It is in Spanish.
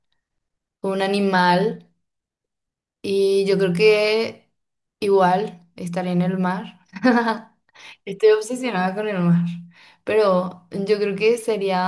con un animal y yo creo que igual estaría en el mar. Estoy obsesionada con el mar, pero yo creo que sería